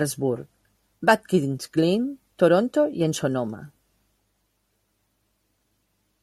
Petersburg, Watkins Glen, Toronto y en Sonoma.